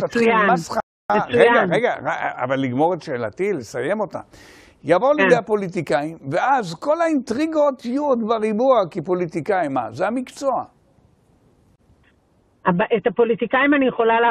שתתחיל מסחה... מצוין, רגע, רגע, אבל לגמור את שאלתי, לסיים אותה. יבואו כן. לידי הפוליטיקאים, ואז כל האינטריגות יהיו עוד בריבוע, כי פוליטיקאים, מה? זה המקצוע. את הפוליטיקאים אני יכולה